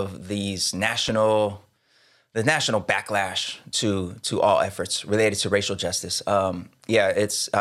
these national, the national backlash to to all efforts related to racial justice. Um, yeah, it's.